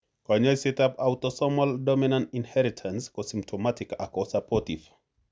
Konyoisetap Autosomal dominant inheritance ko symptomatic ago supportive.